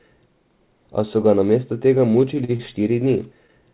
A so ga namesto tega mučili štiri dni.